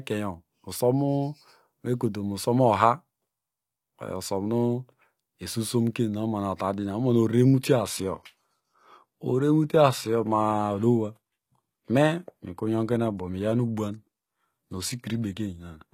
ekenyo usom mekotun usomoha oyo usomnu osusomken omonaotadina omona oreremtio asuyo orerenmutuye asuyoma a odowa me mikrunyongenoyiubo do miyawnu ubuan osikiri bekeny